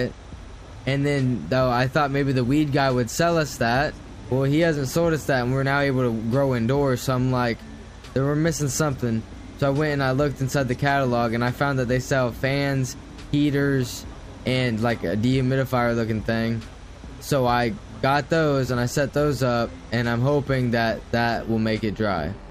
And then though I thought maybe the weed guy would sell us that. Well, he hasn't sold us that, and we're now able to grow indoors. So I'm like, we're missing something. So I went and I looked inside the catalog and I found that they sell fans, heaters, and like a dehumidifier looking thing. So I got those and I set those up and I'm hoping that that will make it dry.